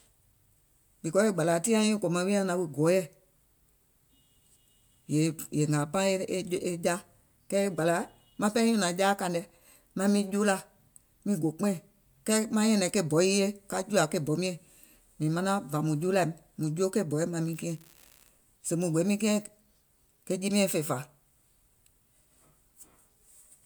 because e gbàlà tiŋ anyuùŋ kòmaŋ wi nyàŋ naŋ wi gɔɔyɛ̀, yèè paŋ e e e ja, kɛɛ e gbàlàa, maŋ ɓɛɛ nyùnȧŋ jaȧ kàìŋ nɛ maŋ miŋ juulà, miŋ gò kpɛɛ̀ŋ, kɛɛ maŋ nyɛ̀nɛ̀ŋ ke bɔ yii ye, ka jùà ke bɔ miɛ̀ŋ, ɓɔ̀ mùŋ juulàim, mùŋ juo ke bɔɛ̀ maim miŋ kiɛ̀ŋ, sèè mùŋ go miŋ kiɛ̀ŋ ke jii miɛ̀ŋ fè fà.